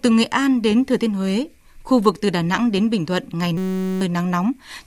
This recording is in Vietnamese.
từ Nghệ An đến Thừa Thiên Huế Khu vực từ Đà Nẵng đến Bình Thuận, ngày nơi nắng nóng.